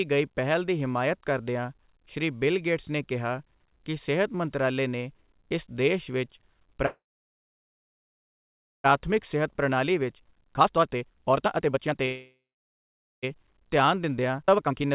ਗਈ ਪਹਿਲ ਦੀ ਹਮਾਇਤ ਕਰਦਿਆਂ ਸ਼੍ਰੀ ਬਿਲ ਗੇਟਸ ਨੇ ਕਿਹਾ ਕਿ ਸਿਹਤ ਮੰਤਰਾਲੇ ਨੇ ਇਸ ਦੇਸ਼ ਵਿੱਚ ਪ੍ਰਾਥਮਿਕ ਸਿਹਤ ਪ੍ਰਣਾਲੀ ਵਿੱਚ ਖਾਸ ਤੌਰ ਤੇ ਔਰਤਾਂ ਅਤੇ ਬੱਚਿਆਂ ਤੇ ਧਿਆਨ ਦਿੰਦਿਆਂ ਮਹੱਤਵਅਕਾਂਖੀ